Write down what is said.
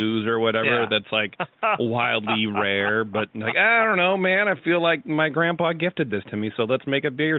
twos or whatever yeah. that's like wildly rare, but like I don't know, man. I feel like my grandpa gifted this to me, so let's make a beer